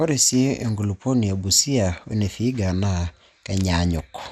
Ore sii enkulupuoni e Busia wene Vihiga naa kenyaanyuk.